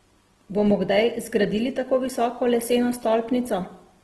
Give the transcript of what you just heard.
Bomo kdaj zgradili tako visoko leseno stolpnico?